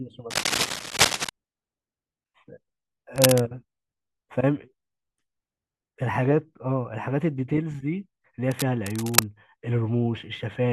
رسومات آه، فاهم الحاجات اه الحاجات الديتيلز دي اللي هي فيها العيون الرموش الشفايف